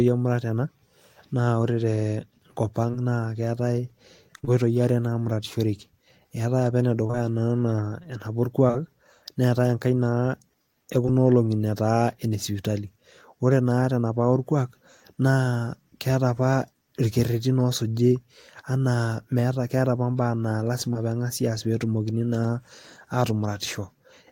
emurata ena, ore te nkop ang' naa keetae inkoitoi kumok naa muratishoreki, ore ene dukuya naa enapa orkuaak, neetae enkae naa, ekuna olong'i nataa ene sipitali, ore taa enapa orkuaak naa keetae irkeretin oosuji anaa, meeta, keeta apa mbaa naa lasima pee eng'asi aas, pee etumokini naa atumaratisho.